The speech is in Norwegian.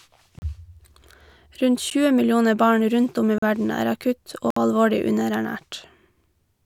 Rundt 20 millioner barn rundt om i verden er akutt og alvorlig underernært.